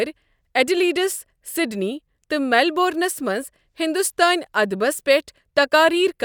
ایڈلیڈس، Sydney تہٕ میلبورنس منٛز ہِندوستٲنہِ ادبس پیٹھ تقاریر